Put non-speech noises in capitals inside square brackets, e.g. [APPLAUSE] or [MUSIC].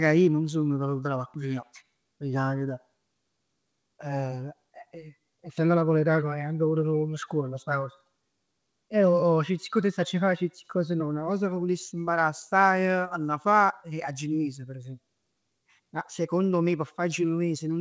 ca ij nun song bravo a cucinà. T'aggia dicere 'a verità. [HESITATION] Essendo napoletano è anche nu poc nu scuorn sta cos. Io certi cos 'e sacc fa e certi cos no. 'Na cosa ca vuless imparà assaje a d''a fa è 'a genoves per esempio. Secondo me p' fa 'a genovese nun